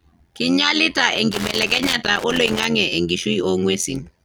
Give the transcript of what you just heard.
kinyialita enkibelekenyata oloingange enkishui ongwesin